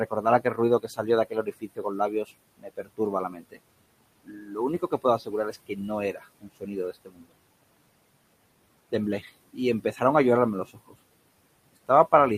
recordar aquel ruido que salió de aquel orificio con labios, me perturba la mente. Lo único que puedo asegurar es que no era un sonido de este mundo. Temblé y empezaron a llorarme los ojos. Estaba